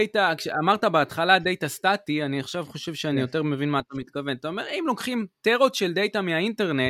הדאטה, אמרת בהתחלה דאטה סטטי, אני עכשיו חושב שאני כן. יותר מבין מה אתה מתכוון, אתה אומר, אם לוקחים טרות של דאטה מהאינטרנט,